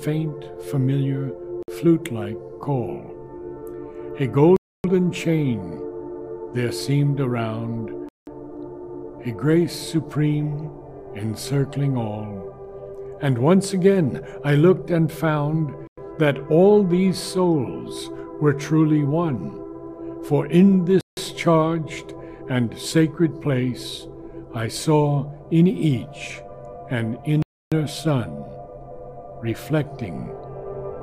faint, familiar, flute like call. A golden chain there seemed around a grace supreme, encircling all. And once again I looked and found that all these souls were truly one, for in this charged and sacred place I saw in each an inner sun reflecting